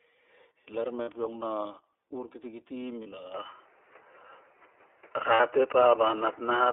Lar mep iongna urkitkiti. Mila aratepa va natnat